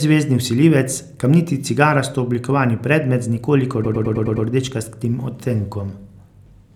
medzvezdni vsiljivec kamniti cigarasto oblikovani predmet z nekoliko rdečkastim odtenkom.